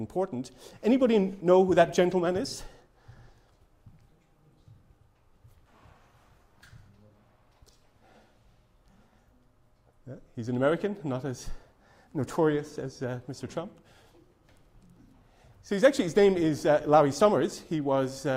important. Anybody know who that gentleman is? he's an American, not as notorious as uh, Mr. Trump. So he's actually, his name is uh, Larry Summers. He was uh,